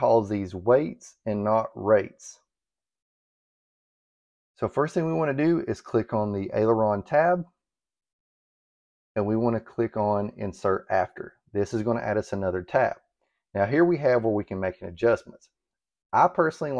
calls these weights and not rates. So first thing we want to do is click on the aileron tab and we want to click on insert after. This is going to add us another tab. Now here we have where we can make adjustments. I personally